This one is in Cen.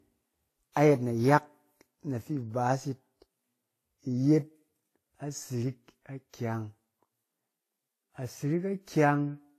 ayɛt nayak nafi ibaas yit yet asirik akyang. Asirik akyang